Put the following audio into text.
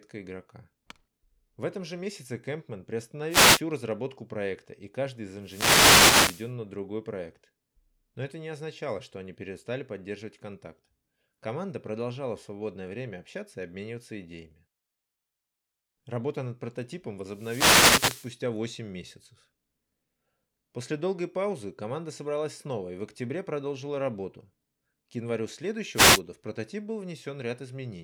игрока. В этом же месяце Кэмпмен приостановил всю разработку проекта, и каждый из инженеров был переведен на другой проект. Но это не означало, что они перестали поддерживать контакт. Команда продолжала в свободное время общаться и обмениваться идеями. Работа над прототипом возобновилась только спустя 8 месяцев. После долгой паузы команда собралась снова и в октябре продолжила работу. К январю следующего года в прототип был внесен ряд изменений.